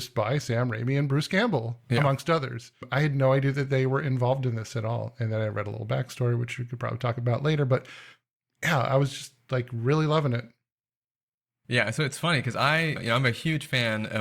by Sam Raimi and Bruce Campbell, yeah. amongst others. I had no idea that they were involved in this at all. And then I read a little backstory, which we could probably talk about later. But yeah, I was just like really loving it. Yeah, so it's funny because I, you know, I'm a huge fan